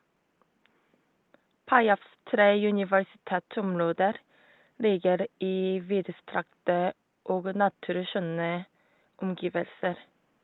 Payaps tre universitetsområder ligger i vidstrakte og naturskjønne omgivelser.